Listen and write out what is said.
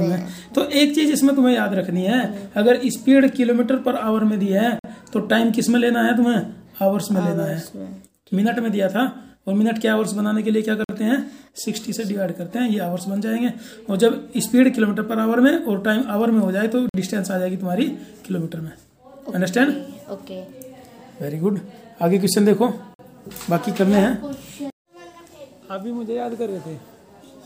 है।, है तो एक चीज़ इसमें तुम्हें याद रखनी है हम्म. अगर स्पीड किलोमीटर पर आवर में दी है तो टाइम किस में लेना है तुम्हें आवर्स में लेना है मिनट तो में दिया था और मिनट के आवर्स बनाने के लिए क्या करते हैं सिक्सटी से डिवाइड करते हैं ये आवर्स बन जाएंगे और जब स्पीड किलोमीटर पर आवर में और टाइम आवर में हो जाए तो डिस्टेंस आ जाएगी तुम्हारी किलोमीटर में अंडरस्टैंड ओके वेरी गुड आगे क्वेश्चन देखो बाकी करने हैं अभी मुझे याद कर रहे थे